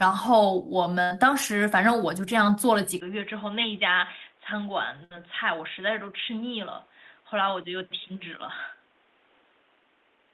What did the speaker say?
然后我们当时反正我就这样做了几个月之后，那一家餐馆的菜我实在是都吃腻了，后来我就又停止了。市